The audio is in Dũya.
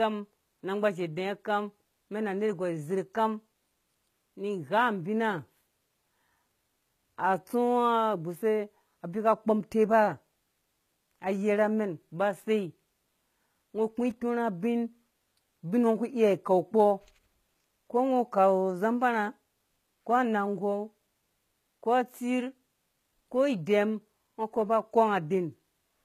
kam unagbazhi dɛɛ kam mɛm a nergwar dɛɛ zerh kam ni gha abina atsũ abika kpɔm utepa ayerha mɛn ba sei ngɔ kũ kpũrhã abin ngɔ ku iya kau kpɔ ko ngɔ kau zambarhẽ ko nangɔɔ ko atsirh ko idɛm ngɔ kũ ba kɔng aden.